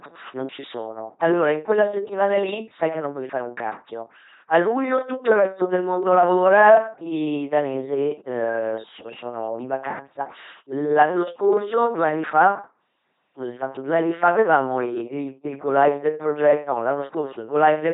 puff, non ci sono. Allora, in quella settimana lì sai che non puoi fare un cacchio. A luglio tutto il resto del mondo lavora, i danesi eh, so- sono in vacanza. L'anno scorso, due anni fa, cos'è stato? Due anni fa avevamo il, il, il go live del progetto, no, l'anno scorso il go live del